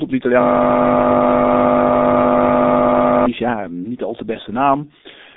op de Italiaanse ja, niet al te beste naam.